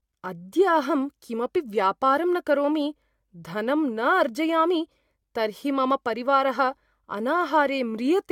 अद्य अहं किमपि व्यापारं न करोमि, धनं न अर्जयामि, तर्हि मम परिवारः अनाहारे म्रियते।